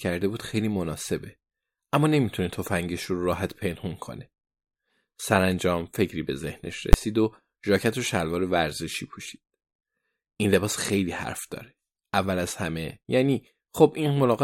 کرده بود خیلی مناسبه. اما نمیتونه تفنگش رو راحت پنهون کنه. سرانجام فکری به ذهنش رسید و ژاکت و شلوار ورزشی پوشید. این لباس خیلی حرف داره. اول از همه یعنی خب این ملاقات